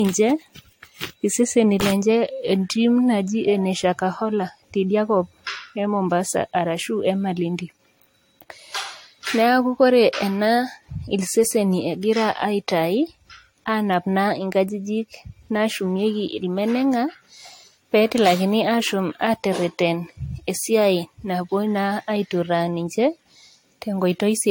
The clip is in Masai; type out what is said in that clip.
ninche iseseni lenye entim naji ene Shakahola teidi te Mombasa arashu Emalindi. Niaku ore ena iseseni egira aitayu aanap naa inkajijik naashumeiki ilmenenga peetilakini aashom atereten esiai napuo naa aituraa ninche tenkoitoi